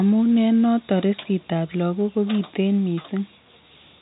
Amun eng' noton riskit ab logok kokiten mising'